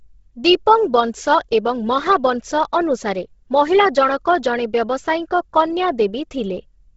ଦୀପଂବଂଶ ଏବଂ ମହାବଂଶ ଅନୁସାରେ, ମହିଳା ଜଣକ ଜଣେ ବ୍ୟବସାୟୀଙ୍କ କନ୍ୟା ଦେବୀ ଥିଲେ ।